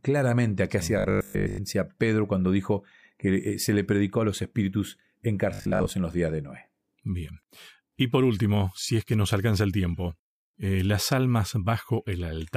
claramente a qué hacía referencia Pedro cuando dijo que eh, se le predicó a los espíritus encarcelados en los días de Noé. Bien. Y por último, si es que nos alcanza el tiempo, eh, las almas bajo el altar.